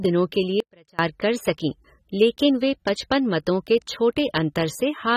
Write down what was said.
दिनों के लिए प्रचार कर सकीं, लेकिन वे पचपन मतों के छोटे अंतर से हार